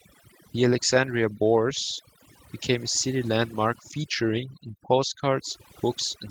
The Alexandria Bourse became a city landmark featuring in postcards, books and